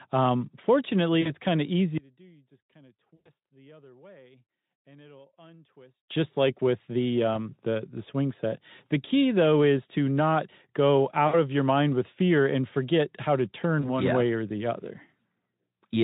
Um, fortunately, it's kind of easy to do. You just kind of twist the other way, and it'll untwist, just like with the, um, the the swing set. The key, though, is to not go out of your mind with fear and forget how to turn yeah. way or the other.